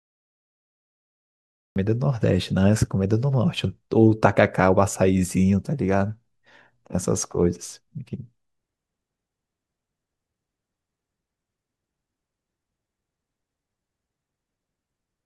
comida é do Nordeste, não, essa comida é do Norte. Ou o tacacá, o açaizinho, tá ligado? Essas coisas. Enfim.